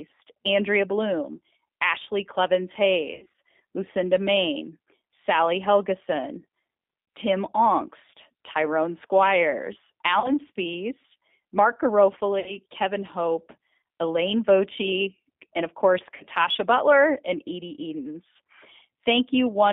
Andrea Bloom, Ashley Clevens Hayes, Lucinda Main, Sally Helgeson, Tim Ongst, Tyrone Squires, Alan Spees, Mark Garofoli, Kevin Hope, Elaine Voci, and of course, Katasha Butler and Edye Edens. Thank you, one